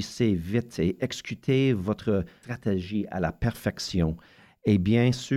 vite et exécutez votre stratégie à la perfection. Et bien